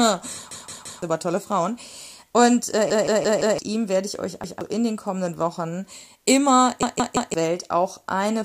und ich was über tolle Frauen. Und äh, in Kooperation mit ihm werde ich euch also in den kommenden Wochen immer in Wikis Welt auch eine